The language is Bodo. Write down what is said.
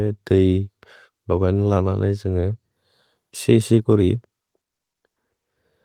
दै बबन् लन लैजुन्ग। सिसि कोरि